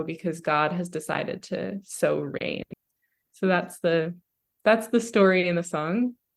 because God has decided to sow rain. So that's the that's the story in the song.